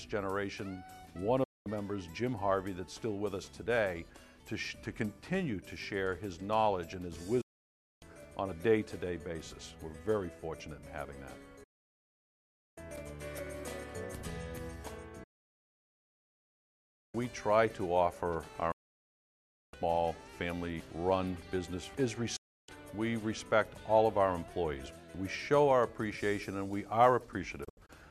generation, one members, Jim Harvey, that's still with us today, to, to continue to share his knowledge and his wisdom on a day-to-day -day basis. We're very fortunate in having that. we try to offer our small family-run business is respect. We respect all of our employees. We show our appreciation and we are appreciative